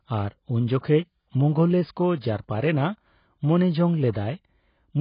ᱟᱨ ᱩᱱ ᱡᱚᱠᱷᱮᱡ ᱢᱚᱱᱜᱚᱞᱥᱳᱠ ᱡᱟᱨᱯᱟ ᱨᱮᱱᱟᱜ ᱢᱚᱱᱮᱡᱚᱝ ᱞᱮᱫᱟᱭ ;